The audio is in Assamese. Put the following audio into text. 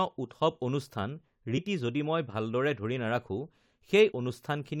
উৎসৱ-অনুষ্ঠান, ৰীতি-নীতি যদি মই ভালদৰে ধৰি নাৰাখোঁ সেই অনুষ্ঠানখিনি